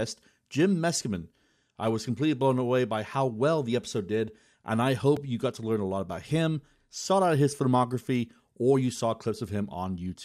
guest, Jim Meskimen. I was completely blown away by how well the episode did, and I hope you got to learn a lot about him, sought out his filmography, or you saw clips of him on YouTube.